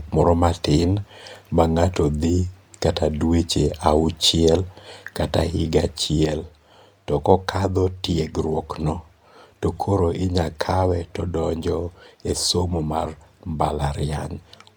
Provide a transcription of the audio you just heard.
moro matin ma nga'to thi kata dweche awuchiel kata higa achiel to kokatho tiegrukno to koro inya kawe to donjo e somo mar mbalariany